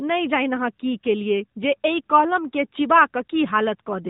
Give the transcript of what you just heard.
नहि जानि अहाँ की केलयै जे एहि कलमकेँ चिबा कऽ की हालत कऽ